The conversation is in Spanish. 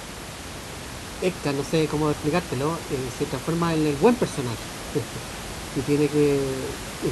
Ekta, no sé cómo explicártelo, eh, se transforma en el buen personaje y tiene que